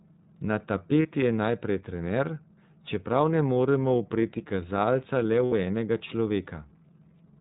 Na tapeti je najprej trener, čeprav ne moremo upreti kazalca le v enega človeka.